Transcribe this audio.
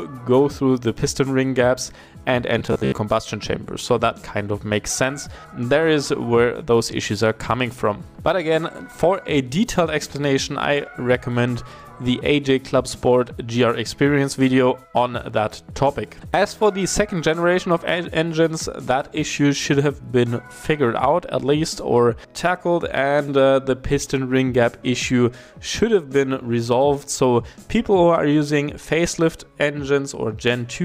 go through the piston ring gaps and enter the combustion chamber. So that kind of makes sense. There is where those issues are coming from. But again, for a detailed explanation, I recommend the AJ Club Sport GR Experience video on that topic. As for the second generation of engines, that issue should have been figured out at least or tackled and uh, the piston ring gap issue should have been resolved. So people who are using facelift engines or Gen 2